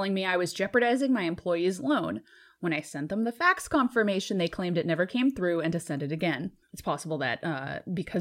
me I was jeopardizing my employee's loan. When I sent them the fax confirmation, they claimed it never came through and to send it again. It's possible that uh, because